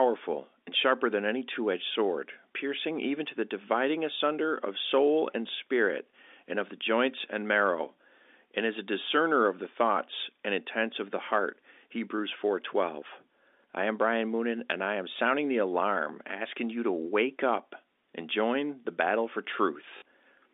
powerful and sharper than any two edged sword, piercing even to the dividing asunder of soul and spirit, and of the joints and marrow, and is a discerner of the thoughts and intents of the heart. Hebrews 4:12. I am Brian Moonen, and I am sounding the alarm, asking you to wake up and join the battle for truth.